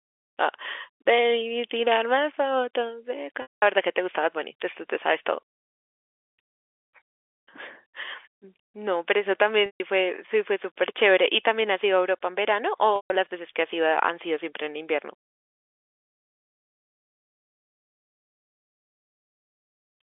Ah, debí tirar más fotos de... ca- verdad que te gustaba Bunny, entonces tú te sabes todo. No, pero eso también sí fue, sí fue súper chévere. ¿Y también has ido a Europa en verano o las veces que has ido han sido siempre en invierno?